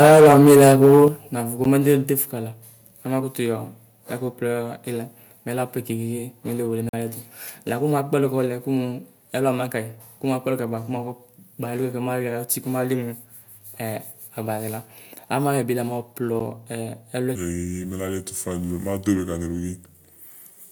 alɛ alo amɩla ko nafo kɔma nedefo kala ɔma kɔtɔ yɔ ɛkɔkplɔ ɩlaɛ mɛ lakplɔ ɩlaɛ keke ke mɛ lewele mɛ lalɩɛtʋ lakɔ mo akpɛlo kayɩ bʋa kɔmɔ ɛlɔ ama kayɩ kɔ akpɛlʋ kayɩ kɔmɔ afɔ kpa ɛlʋɛ mayɔ ʋtɩ kɔma lɩla mʋ ɛɛ avalɛla mayɔɛbɩ la mɔplɔ ɛlʋɛ ka kekeke mɛ lalɩɛtʋ fɩnɩ madu ɛbɛ kayɩ keke